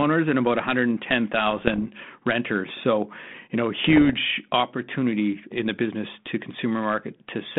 and about 110,000 renters. So, you know, huge opportunity in the business to consumer market to sell